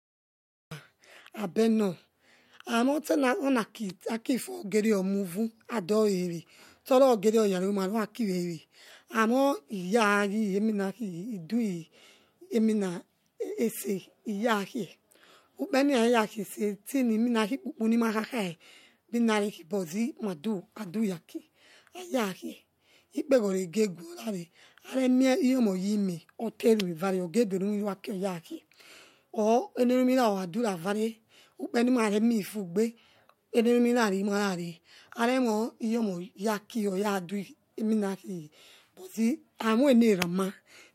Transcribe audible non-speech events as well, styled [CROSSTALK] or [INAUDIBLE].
mabenor ha mosena re naki sakifu ogerior mode u adowewe stora ogeri oyaro maruakiwewe amore ha iyari eminaki idue [UNINTELLIGIBLE] ese iyakie ukpere ni rare rakhiese stuikpupu ni makhakhai eminare ibuzi madu haduyaki mayakie ikpeghore egeguo rare hare mie iyoma oyime ate romi vare ogeduerumi yaki rakha orene rumira okha durakare ukperenima rare mifu obe enerunura ri merare are mo iyoma oyaki radu enunakhe buzi hamoi [NOISE] enerama